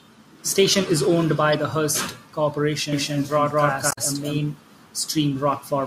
The station is owned by the Hearst Corporation and broadcasts a mainstream rock format.